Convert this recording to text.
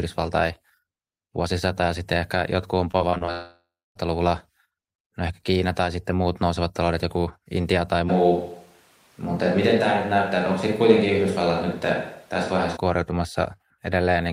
Yhdysvaltain vuosisata ja sitten ehkä jotkut on povannut, 2000-luvulla no ehkä Kiina tai sitten muut nousevat taloudet, joku Intia tai muu. Mutta miten tämä nyt näyttää, että onko sitten kuitenkin Yhdysvallat nyt tässä vaiheessa kuoriutumassa edelleen niin